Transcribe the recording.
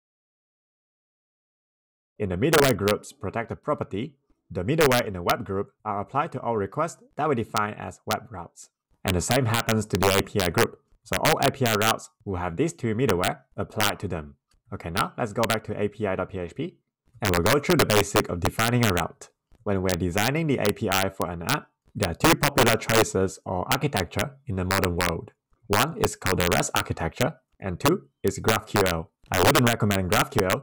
in the middleware group's protected property, the middleware in a web group are applied to all requests that we define as web routes. And the same happens to the API group. So all API routes will have these two middleware applied to them. Okay, now let's go back to api.php and we'll go through the basic of defining a route. When we're designing the API for an app, there are two popular choices or architecture in the modern world. One is called the REST architecture, and two is GraphQL. I wouldn't recommend GraphQL